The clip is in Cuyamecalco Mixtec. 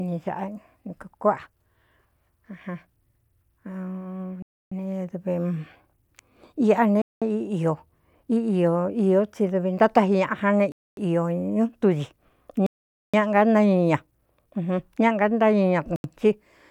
caꞌan ꞌakkuáꞌaan nedvi iꞌa ne io í ō ió tsi dɨvi ntátai ñaꞌa já ne iō ñú tudi ñaꞌa ga ntáñ ña n ñáꞌa gantáñɨ ña tɨ̄n tsí